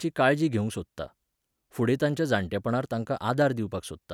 काळजी घेवंक सोदतां. फुडें तांच्या जाण्टेपणार तांकां आदार दिवपाक सोदतां.